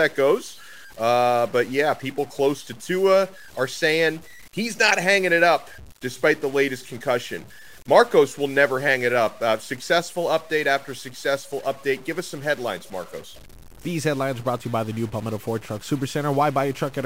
that goes. Uh, but yeah, people close to Tua are saying he's not hanging it up despite the latest concussion. Marcos will never hang it up. Uh, successful update after successful update. Give us some headlines, Marcos. These headlines brought to you by the new Palmetto Ford Truck Supercenter. Why buy a truck at